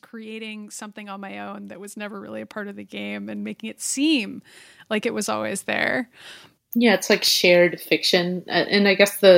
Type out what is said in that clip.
creating something on my own that was never really a part of the game and making it seem like it was always there. Yeah, it's like shared fiction, uh, and I guess